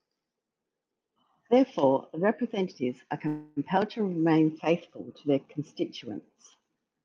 Therefore, the representatives are compelled to remain faithful to their constituents.